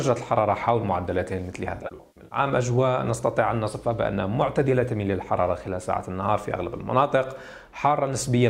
درجة الحرارة حول معدلتين مثل هذا الوقت من العام أجواء نستطيع أن نصفها بأنها معتدلة تميل للحرارة خلال ساعات النهار في أغلب المناطق حارة نسبيا